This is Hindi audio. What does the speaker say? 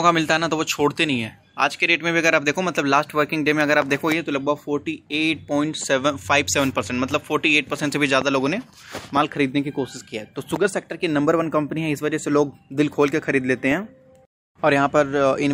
मौका मिलता है ना तो वो छोड़ते नहीं है आज के रेट में भी अगर आप देखो मतलब लास्ट वर्किंग डे में अगर आप देखो ये तो लगभग forty eight point seven five seven percent मतलब फोर्टी एट परसेंट से भी ज़्यादा लोगों ने माल खरीदने की कोशिश की है तो शुगर सेक्टर की नंबर वन कंपनी है इस वजह से लोग दिल खोल के खरीद लेते हैं और यहाँ पर